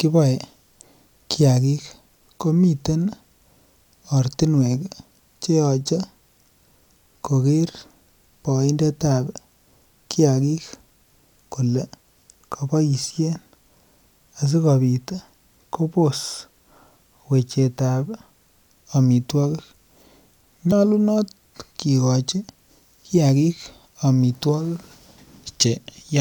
kiagik komiten ortinuek cheyoche koker boindetab kiagik kole keboisien asikobit ih Kobos wechetab amituakik. Nyolonot kikochi kiagik amituakik cheyamegei